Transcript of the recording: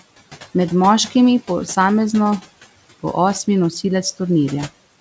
Med moškimi posamezno bo osmi nosilec turnirja.